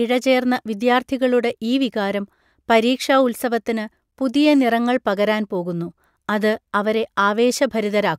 ഇഴചേർന്ന വിദ്യാർത്ഥികളുടെ ഈ വികാരം പരീക്ഷാ ഉത്സവത്തിന് പുതിയ നിറങ്ങൾ പകരാൻ പോകുന്നു, അത് അവരെ ആവേശഭരിതരാക്കും.